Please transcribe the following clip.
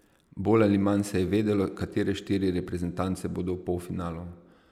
Bolj ali manj se je vedelo, katere štiri reprezentance bodo v polfinalu.